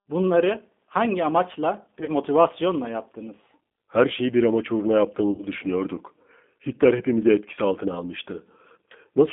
Bunları hangi amaçla ve motivasyonla yaptınız? Her şeyi bir amaç uğruna yaptığımızı düşünüyorduk. Hitler hepimizi etkisi altına almıştı. Nasıl